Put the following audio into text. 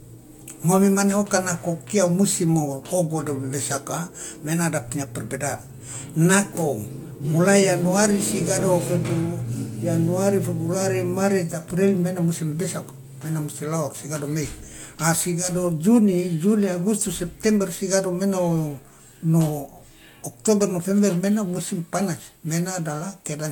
Ngomi mane oka nako okia musim o kobo de o besaka mena ada punya perbedaan nako mulai yanuari sigado yanuari februari maret april mena musim besaka mena musim laor sigado mei a sigado juni juli agustus septembe sigado mene o no oktober november mena musim panas mena adalah keadaan